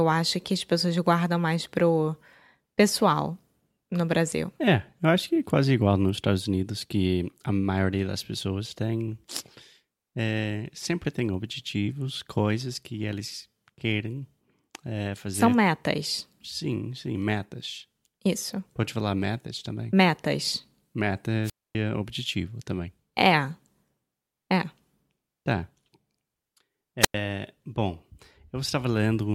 acho que as pessoas guardam mais pro pessoal no Brasil. É, eu acho que é quase igual nos Estados Unidos, que a maioria das pessoas tem. É, sempre tem objetivos, coisas que eles querem é, fazer. São metas. Sim, sim, metas. Isso. Pode falar metas também? Metas. Meta seria objetivo também. É. É. Tá. É, bom, eu estava lendo um